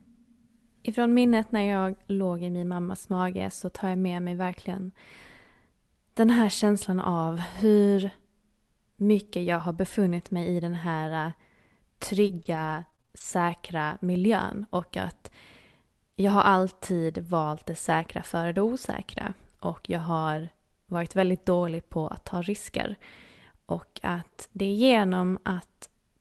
Ifrån minnet när jag låg i min mammas mage så tar jag med mig verkligen den här känslan av hur mycket jag har befunnit mig i den här trygga, säkra miljön och att jag har alltid valt det säkra före det osäkra och jag har varit väldigt dålig på att ta risker. Och att det är genom att